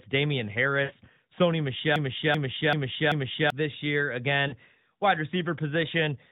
Damien Harris, Sony Michel, this year again. Wide receiver position,